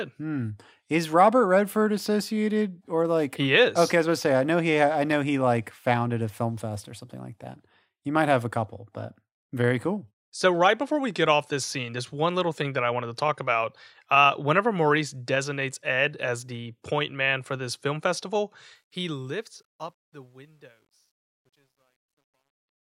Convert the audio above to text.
Hmm. Is Robert Redford associated or like he is? Okay, I was gonna say I know he I know he like founded a film fest or something like that. You might have a couple, but very cool. So right before we get off this scene, there's one little thing that I wanted to talk about. Uh, whenever Maurice designates Ed as the point man for this film festival, he lifts up the windows which is like symbolically